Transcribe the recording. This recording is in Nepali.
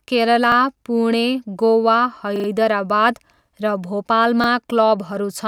केरला, पुणे, गोवा, हैदरावाद र भोपालमा क्लबहरू